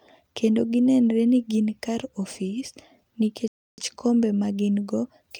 Kendo nenore ni gin kar ofis nikech kombe ma gin go